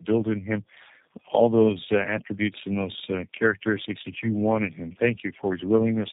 build in him all those uh, attributes and those uh, characteristics that you want in him. Thank you for his willingness